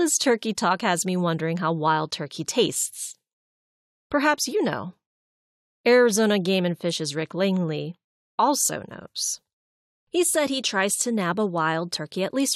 this turkey talk has me wondering how wild turkey tastes. Perhaps you know. Arizona Game and Fish's Rick Langley also knows. He said he tries to nab a wild turkey at least